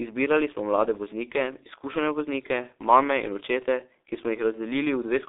Izbirali smo mlade voznike, izkušene voznike, mame in očete, ki smo jih razdelili v dve